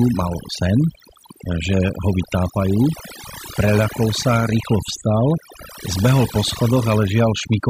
mal sen, e, že ho vytápajú. Preľakol sa, rýchlo vstal, zbehol po schodoch, ale žiaľ šmikol